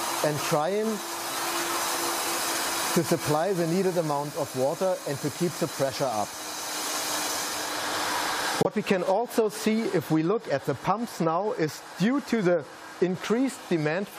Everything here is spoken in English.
and trying to supply the needed amount of water and to keep the pressure up. What we can also see if we look at the pumps now is due to the increased demand for